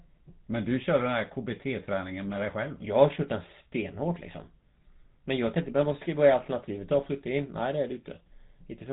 Men du kör den här KBT-träningen med dig själv? Jag har kört den stenhårt liksom. Men jag tänkte, men vad, ska, vad är alternativet då? Flytta in? Nej, det är det inte. Inte för